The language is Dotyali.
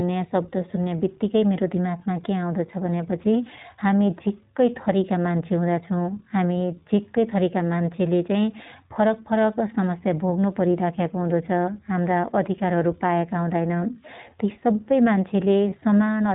शब्द सुन्या बित्तीकै मेरो दिमागमा क्या आउदो छ भन्यापछी हामी झिक्कै थरीका मान्छे हुदा छौ । हामी झिक्कै थरीका मान्छेले चाइ फरक फरक समस्या भोग्नु परीराख्याको हुदो छ । हाम्रा अधिकारहरु पायाका हुदाईन ति सब्बै मान्छेले समान